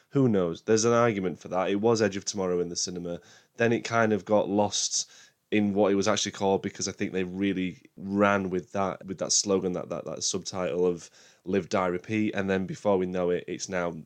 Who knows? There's an argument for that. It was Edge of Tomorrow in the cinema. Then it kind of got lost in what it was actually called because I think they really ran with that with that slogan that that, that subtitle of Live Die Repeat, and then before we know it, it's now